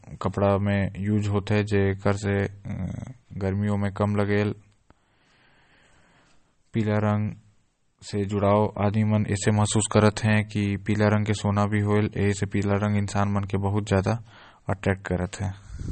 ए पीला रंग ह।